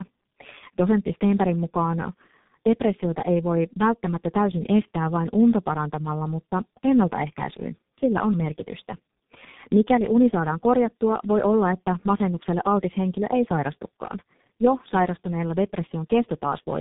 Dosentti Steinbergin mukaan depressiota ei voi välttämättä täysin estää vain unta parantamalla, mutta ennaltaehkäisyyn sillä on merkitystä. Mikäli uni saadaan korjattua, voi olla, että masennukselle altis henkilö ei sairastukaan. Jo sairastuneilla depression kesto taas voi